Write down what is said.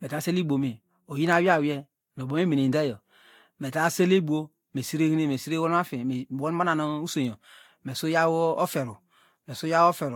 meta saleyibuome oyini awuye awuye ndo ubo me meneindago metaseleibuo mesirehine mesire wolmuafin mewolmubamanu usweingo nusu yaw oferu miyawtu oferu suyaw oferu